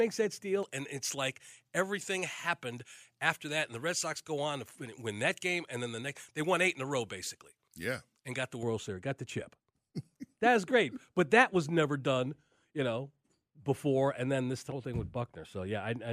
makes that steal, and it's like everything happened after that. And the Red Sox go on to win that game, and then the next they won eight in a row basically. Yeah. And got the World Series, got the chip. That is great. But that was never done, you know, before, and then this whole thing with Buckner. So, yeah, I, I